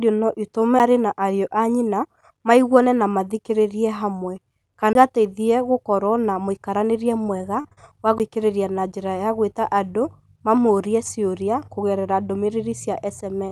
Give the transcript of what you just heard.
no itũme aarĩ na ariũ a nyina maiguane na mathikĩrĩrie hamwe, kana igateithie gũkorũo na mũikaranĩrie mwega wa gũthikĩrĩria na njĩra ya gwita andũ mamũrĩre ciũria kũgerera ndũmĩrĩri cia SMS.